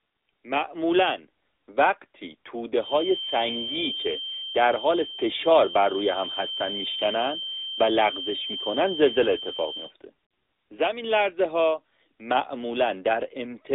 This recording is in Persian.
معمولا وقتی توده های سنگی که در حال فشار بر روی هم هستن میشکنن و لغزش میکنن زلزله اتفاق میفته زمین لرزه ها معمولا در امتداد